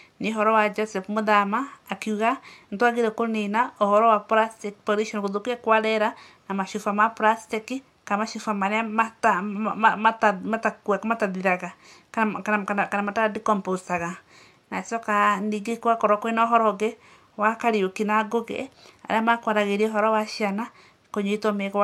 nĩ ũhoro wa Joseph Mũthama, akiuga nĩtwagĩrĩirwo kũnina ũhoro wa plastic pollution gũthũkia kwa rĩera na macuba ma plastic i, kana macuba marĩa matathiraga kana mata dicompose aga, na acoka ningĩ gwakorwo kwĩna ũhoro ũngĩ, wa Kariũki na Ngũgĩ, arĩa mekwaragĩrĩria ũhoro wa ciana kũnyitwo